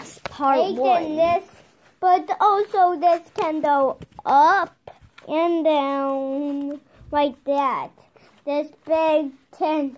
part one. This, but also this can go up and down like that. This big can